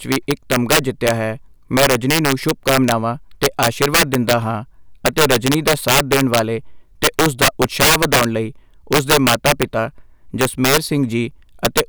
ਵੀ ਇੱਕ ਤਮਗਾ ਜਿੱਤਿਆ ਹੈ, ਮੈਂ ਰਜਨੀ ਨੂੰ ਸ਼ੁਭਕਾਮਨਾਵਾਂ ਤੇ ਅਸ਼ੀਰਵਾਦ ਦਿੰਦਾ ਹਾਂ ਅਤੇ ਰਜਨੀ ਦਾ ਸਾਥ ਦੇਣ ਵਾਲੇ ਤੇ ਉਸ ਦਾ ਉਤਸ਼ਾਹ ਵਧਾਉਣ ਲਈ ਉਸ ਦੇ ਮਾਤਾ ਪਿਤਾ ਜਸਮੇਰ ਸਿੰਘ ਜੀ ਅਤੇ